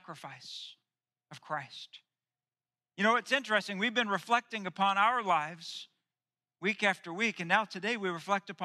sacrifice of Christ. You know, it's interesting. We've been reflecting upon our lives week after week, and now today we reflect upon